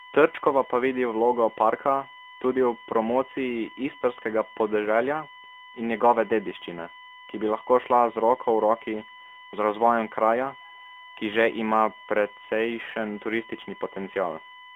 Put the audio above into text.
Trčkova pa vidi vlogo parka tudi v promociji istrskega podeželja in njegove dediščine, ki bi lahko šla z roko v roki z razvojem kraja, ki že ima precejšen turistični potencial.